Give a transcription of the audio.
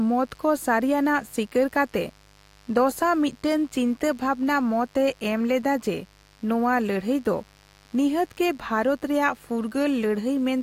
ᱢᱚᱛᱠᱚ ᱥᱟᱹᱨᱤᱭᱟᱱᱟᱜ ᱥᱤᱠᱟᱹᱨ ᱠᱟᱛᱮ ᱫᱚᱥᱟ ᱢᱤᱫᱴᱟᱝ ᱪᱤᱱᱛᱟᱹ ᱵᱷᱟᱵᱱᱟ ᱢᱚᱛ ᱮ ᱮᱢ ᱞᱮᱫᱟ ᱡᱮ ᱱᱚᱣᱟ ᱞᱟᱹᱲᱦᱟᱹᱭ ᱫᱚ ᱱᱤᱦᱟᱹᱛᱜᱮ ᱵᱷᱟᱨᱚᱛ ᱨᱮᱭᱟᱜ ᱯᱷᱩᱨᱜᱟᱹᱞ ᱞᱟᱹᱲᱦᱟᱹᱭ ᱢᱮᱱᱛᱮ